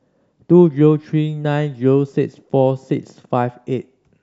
two zero three nine zero six four six five eight